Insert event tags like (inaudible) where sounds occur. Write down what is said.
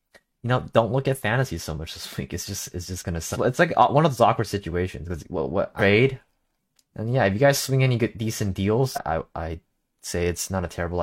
you know, don't look at fantasy so much this (laughs) week. It's just it's just going to suck. it's like uh, one of those awkward situations because well, what trade, and yeah, if you guys swing any good decent deals, I, I say it's not a terrible